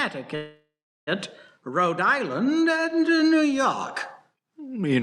Connecticut, Rhode Island, and New York. In